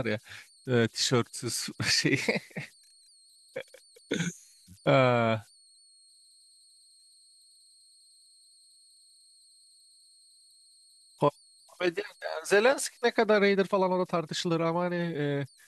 ya e, tişörtsüz şey. Ha, Ko- Komedi- yani Zelenski ne kadar iyidir falan o da tartışılır ama hani e,